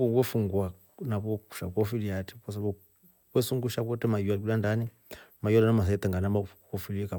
we fungua sha kufuli atri kwasabu we sungusha kwetre maiyo kulya ndani maiyo masa ye tengana kofuli yo